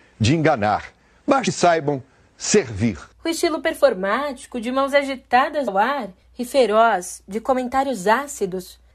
de enganar. Basta saibam servir. O estilo performático, de mãos agitadas ao ar e feroz, de comentários ácidos,